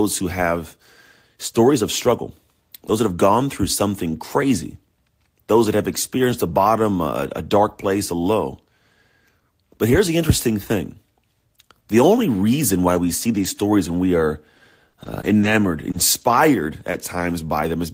who have stories of struggle, those that have gone through something crazy, those that have experienced a bottom, a, a dark place, a low. But here's the interesting thing the only reason why we see these stories and we are uh, enamored, inspired at times by them is